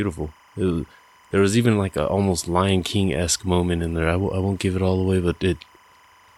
beautiful. It was, there was even like a almost Lion King esque moment in there. I w- I won't give it all away, but it,